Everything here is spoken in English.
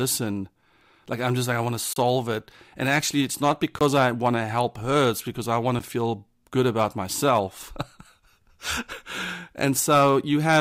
listen? Like, I'm just like, I want to solve it. And actually, it's not because I want to help her, it's because I want to feel good about myself. and so you have